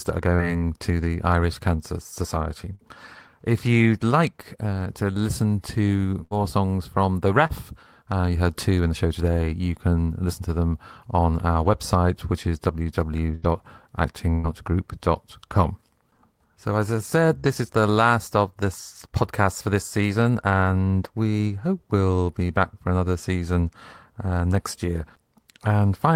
are going to the Irish Cancer Society. If you'd like uh, to listen to more songs from The Ref, uh, you heard two in the show today. You can listen to them on our website, which is www.actingoutgroup.com. So, as I said, this is the last of this podcast for this season, and we hope we'll be back for another season uh, next year. And